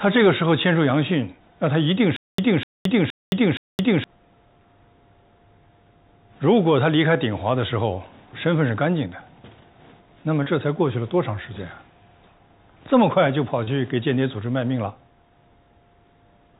他这个时候签署杨讯，那他一定是如果他离开鼎华的时候身份是干净的，那么这才过去了多长时间？啊？这么快就跑去给间谍组织卖命了？